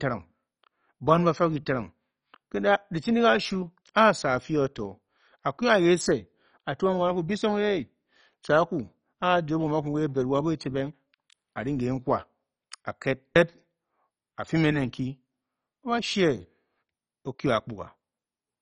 tallank wan gafa o'fle ga talleng latin udi gashu a're asa afior tor oku kese o'r tum wan ofu